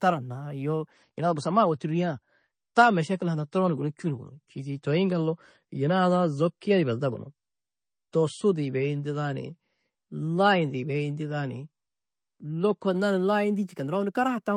kitara na yoo yina da busamma ha wô torrîã taa mešekila hundã turo ni gunú čû ni gunú. Čî idi toi yiŋgaldu yina ada zo kiye di yibeduda gunú, tosu du yibeyindida ni layundu yibeyinduda ni lôko nani layindî čîka nuro ôwonni karaha